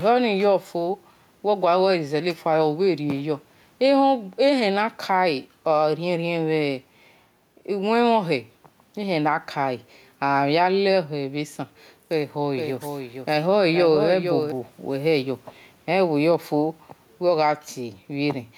gha rie yo for uwiri-izena fua yo, ehen nakale eya lohele, ohe rien rien bhe esan awi he ibo-bo yo